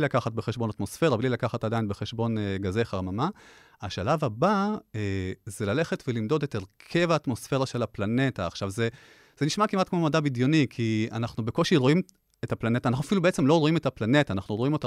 לקחת בחשבון אטמוספירה, בלי לקחת עדיין בחשבון אה, גזי חרממה. השלב הבא אה, זה ללכת ולמדוד את הרכב האטמוספירה של הפלנטה. עכשיו זה... זה נשמע כמעט כמו מדע בדיוני, כי אנחנו בקושי רואים את הפלנטה, אנחנו אפילו בעצם לא רואים את הפלנטה, אנחנו רואים אותה